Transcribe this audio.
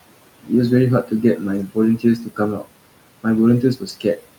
it was very hard to get my volunteers to come out my volunteers were scared